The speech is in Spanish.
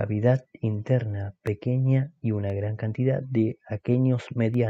cavidad interna pequeña, y una gran cantidad de aquenios